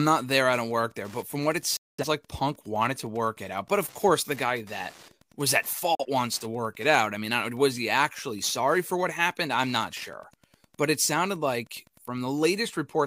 not there, I don't work there, but from what it sounds like, Punk wanted to work it out. But of course, the guy that was at fault wants to work it out. I mean, I, was he actually sorry for what happened? I'm not sure. But it sounded like from the latest report